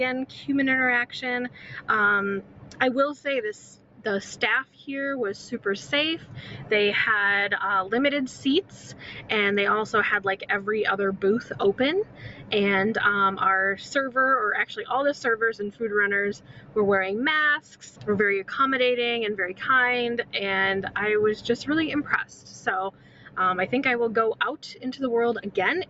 again, human interaction. Um, I will say this the staff here was super safe. They had uh, limited seats and they also had like every other booth open. And um, our server, or actually all the servers and food runners were wearing masks, were very accommodating and very kind. And I was just really impressed. So um, I think I will go out into the world again if I